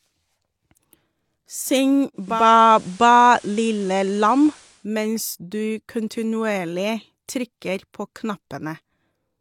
Syng "Bæ bæ lille lam" mens du kontinuerlig trykker på knappene.